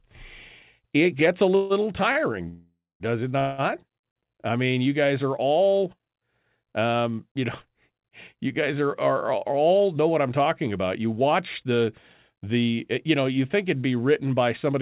it gets a little tiring, does it not? I mean, you guys are all, um, you know, you guys are, are, are all know what I'm talking about. You watch the the eh, you know you think it'd be written by somebody